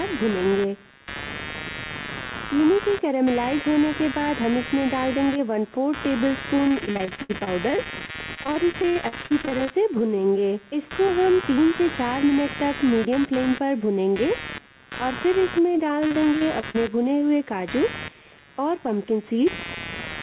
साथ भुनेंगे चीनी के कैरामलाइज होने के बाद हम इसमें डाल देंगे वन फोर्थ टेबल स्पून इलायची पाउडर और इसे अच्छी तरह से भुनेंगे इसको हम तीन से चार मिनट तक मीडियम फ्लेम पर भुनेंगे और फिर इसमें डाल देंगे अपने भुने हुए काजू और पम्पकिन सीड्स